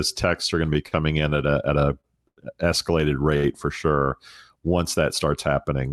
texts are going to be coming in at a, at a escalated rate for sure once that starts happening